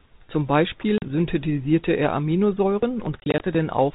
Zum Beispiel synthetisierte er Aminosäuren und klärte den